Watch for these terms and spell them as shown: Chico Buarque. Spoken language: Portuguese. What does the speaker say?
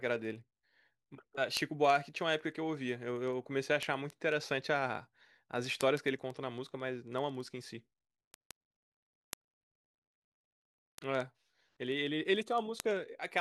que era dele. Ah, Chico Buarque tinha uma época que eu ouvia. Eu, eu comecei a achar muito interessante a, as histórias que ele conta na música, mas não a música em si. É. Ele, ele, ele tem uma música, aquela,